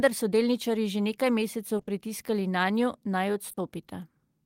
so delničarji že nekaj mesecev pritiskali nanju, naj odstopita.